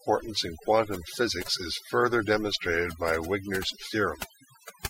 importance in quantum physics is further demonstrated by Wigner's Theorem.